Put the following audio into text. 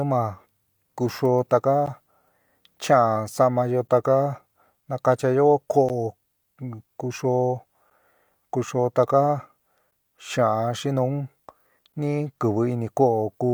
numa kushó taká cha'an sa'amayo taká nakachayó ko'o kushó kushó taká xa'an xi nu ni kɨvɨ ini ko'o ku